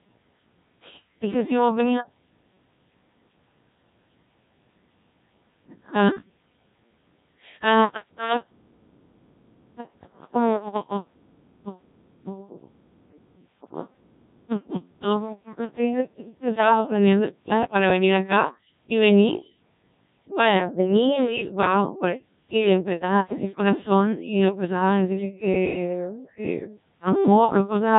es que si vos venís acá, ajá, ajá, como no me dices que estabas planeando el viaje para venir acá y venís, vaya, venís y le dices, bajo, pues, y le empezás a decir corazón y le empezás a decir eh, eh, amor o cosas